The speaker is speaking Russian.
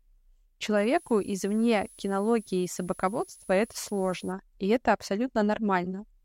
Человеку извне кинологии и собаководства это сложно, и это абсолютно нормально.